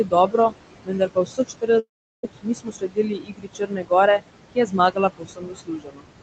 dobro, vendar pa vseh štirideset minut nismo sledili igri Črne gore, ki je zmagala povsem zasluženo.